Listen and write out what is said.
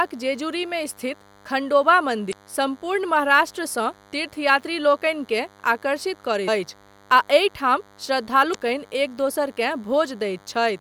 जेजुरीमे स्थित खण्डोबा मन्दिर सम्पूर्ण महाराष्ट्रसँ तीर्थयात्रीलोकनिकेँ आकर्षित करैत अछि आ एहिठाम श्रद्धालुलोकनि एक दोसरकेँ भोज दैत छथि।